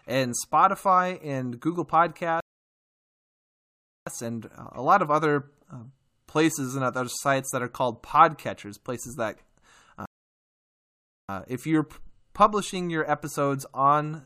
and Spotify and Google Podcasts and a lot of other uh, places and other sites that are called podcatchers, places that uh, if you're p- publishing your episodes on